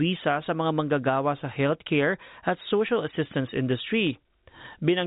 visa sa mga manggagawa sa healthcare at social assistance industry. Binanggit